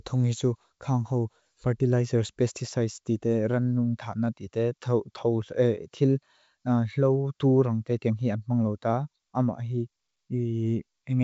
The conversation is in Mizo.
tunghi tsu kang ho fertilizers, pesticides dita, ran nung ta na dita, til lau tu rang dekha an mang luta, ama hi